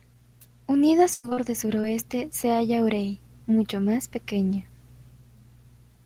Unido a su borde suroeste se halla Urey, mucho más pequeño.